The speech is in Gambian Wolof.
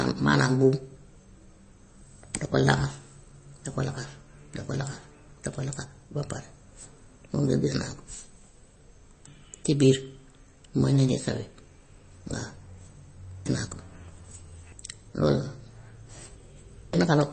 maanaam buum da ko laxas, da ko laxas, da ko laxas, da ko laxas, ba pare mun nga génnaat ci biir muy nenee saw yi waa naa ko loolu la. Dina ko nag